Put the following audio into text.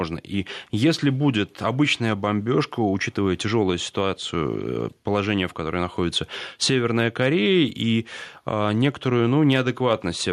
И если будет обычная бомбежка, учитывая тяжелую ситуацию, э, положение, в которой находится Северная Корея, и а, некоторую ну, неадекватность